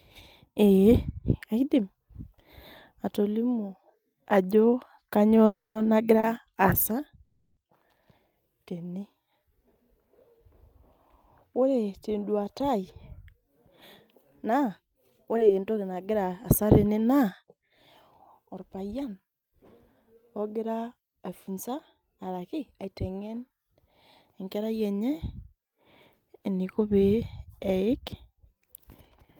Ee kaidim atolimu wjo kanyio nagira aasa tene ore ten duata aai na ore entoki nagira aasa tene na orpayian ogira aitengen enkerai enye enikopeik